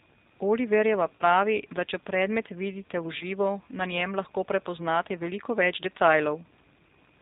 Oliverjeva pravi, da če predmet vidite v živo, na njem lahko prepoznate veliko več detajlov.